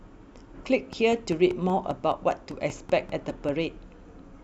click here to read more about what to expect at the parade